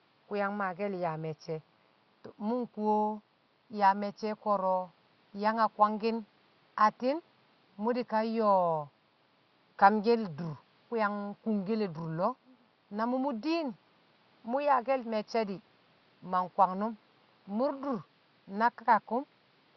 kṵ yang maa yaa me̱cce̱ mṵ nko yan me̱cce̱ ko̱ro̱ yang a kwangki̱n atti̱n mṵ di̱kan yo̱o̱ kamke̱l dur kṵ yang kung ke̱le̱ dur lo̱o̱ na mṵ mṵ diin mṵ yaake̱l me̱cce̱ di̱ mankwangnṵm mur dur na kakkṵm